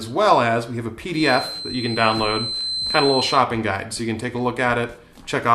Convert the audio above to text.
well as we have a PDF that you can download, kind of a little shopping guide. So you can take a look at it, check